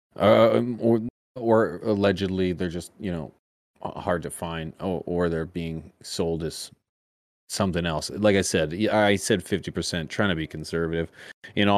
uh, or or allegedly they're just you know hard to find, or, or they're being sold as something else. Like I said, I said 50%, trying to be conservative. In all